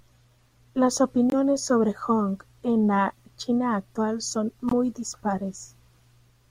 Las opiniones sobre Hong en la China actual son muy dispares.